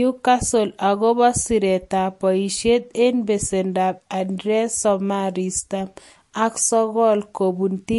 Newcastle akopa siretap poishet eng' pesendo ap Andreas Samaris, tamn ak sokol, kopun